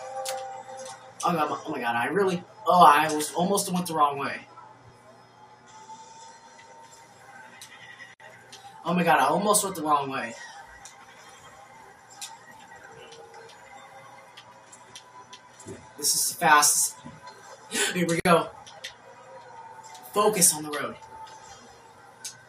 Oh my god, oh I really. Oh, I was almost went the wrong way. Oh my god, I almost went the wrong way. This is the fastest. Here we go. Focus on the road.